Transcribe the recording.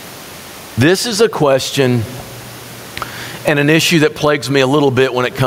This is a question and an issue that plagues me a little bit when it